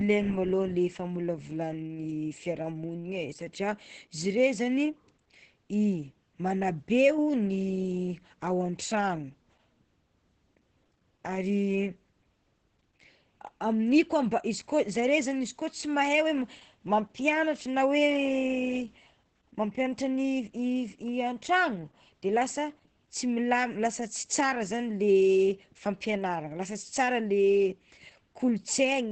ilaigny malôha le famolavolan'ny fiarahamoniny e satria zare zany i manabe o ny ao an-tragno, ary amin'io koa mba izy koa zare zany izy koa tsy mahay hoe mampianatra na hoe mampianatra ny i i an-tragno de lasa tsy milamina lasa tsy tsara zany le fampianarana lasa tsy tsara le kolotsainy